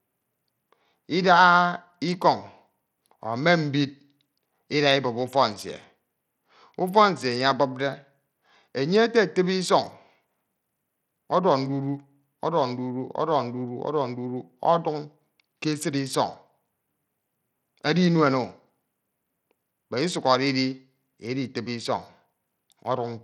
idaha ikoñ me mbid ida ibuo ufok nsie. Ufo̱k nsie enye abuode, enye etetibi isọñ ọdọk ndudu, ọdọk ndudu, o̱dọk ndudu ọduñ ke esidisọñ, edi muen o but isukhọde idi etetibi isọñ ọden